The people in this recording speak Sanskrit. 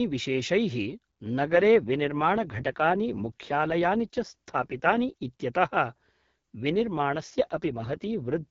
कम्पनीविशेषैः नगरे विनिर्माणघटकानि मुख्यालयानि च स्थापितानि इत्यतः विनिर्माणस्य अपि महती